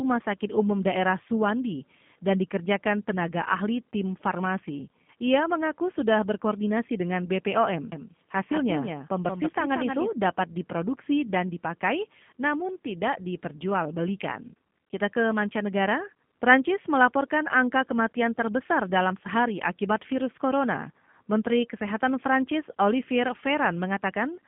Rumah Sakit Umum Daerah Suwandi dan dikerjakan tenaga ahli tim farmasi. Ia mengaku sudah berkoordinasi dengan BPOM. Hasilnya, pembersih tangan itu dapat diproduksi dan dipakai, namun tidak diperjualbelikan. Kita ke mancanegara. Perancis melaporkan angka kematian terbesar dalam sehari akibat virus corona. Menteri Kesehatan Prancis Olivier Ferran mengatakan